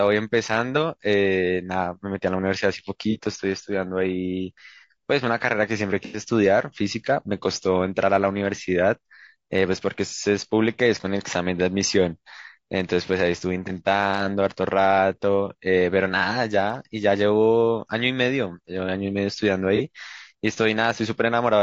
voy empezando, eh, nada, me metí a la universidad hace poquito, estoy estudiando ahí, pues una carrera que siempre quise estudiar, física, me costó entrar a la universidad, eh, pues porque es, es pública y es con el examen de admisión, entonces pues ahí estuve intentando harto rato, eh, pero nada, ya, y ya llevo año y medio, llevo año y medio estudiando ahí, y estoy nada, estoy súper enamorado